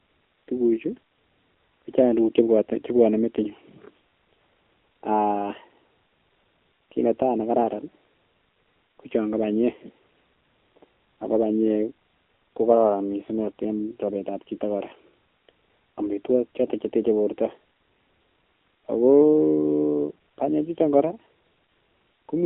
tuguk Chu kochang tuguk chebwanen metinyun ki netai nekararan kochan ko banyek ako banyek ko karoron mising en Sabet ab Chito koraa amitwogik choton cheteche borta ako banyek chuton kora